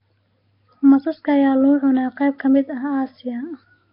Masaska ayaa lagu cunaa qaybo ka mid ah Aasiya